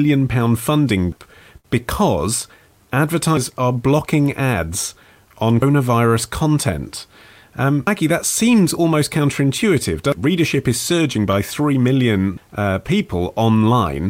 million funding gap because advertisers are blocking ads on coronavirus content. Um, Maggie, that seems almost counterintuitive, doesn't Readership is surging by 3 million uh, people online